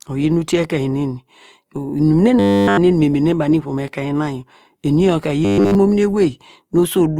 Oyin utiye ekeni neni, inum nu emi eyam okunu eni me mene banu ivom ekeina na yor, eni yor ka eyin imomini owei nu oso